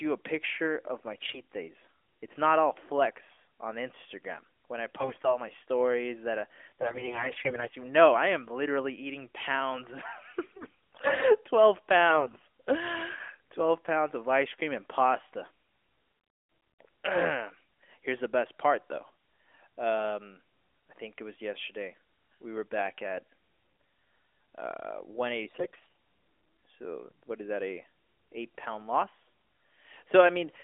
you a picture of my cheat days. It's not all flex on Instagram when I post all my stories that uh, that I'm eating ice cream and ice cream. No, I am literally eating pounds. 12 pounds. 12 pounds of ice cream and pasta. Here's the best part though. Um I think it was yesterday. We were back at uh, 186. So what is that a eight pound loss? So I mean,